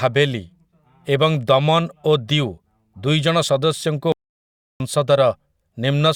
ହାଭେଲି ଏବଂ ଦମନ ଓ ଦିଉ ଦୁଇ ଜଣ ସଦସ୍ୟଙ୍କୁ ସଂସଦର ନିମ୍ନ